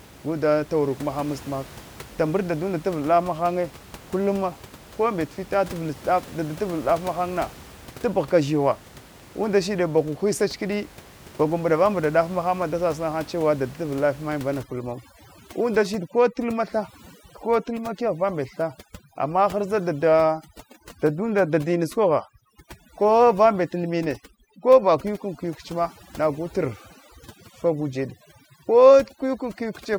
Guda tawaruka mahan mstan maka kamar dadunda tavlatanta ɗafe mahanmye kuluma dadin kombe fita taula ɗafa mahan tapghche zhighuna unla shiɗe gwaba ghisache kɗi, gwaba, mbaɗava mbaɗa dafa mehe da sasina han daddinda tavl mahan ɗaf bana kulum t unla shite ko ta lmma tha, kota lmma kegh vambet tha, ama harza dadin da sukogha ko vambet lmmina ko vakiyuk kan kiyuchma nagu toffa gujebe kota kiyukan kiyuche